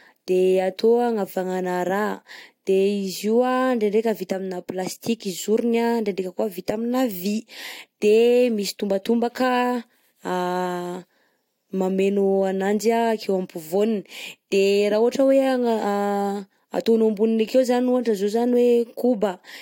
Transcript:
de atao agnavanana raha, de izy io anh ndraindraika vita aminà plastika i zorony anh, ndraikindraka koa vita aminà vy, de misy tombatombaka mameno ananjy anh akeo ampovoaniny. _x000D_ De raha ohatra hoe ana- ataonao amboniny akeo zany ohatra zao zany hoe koba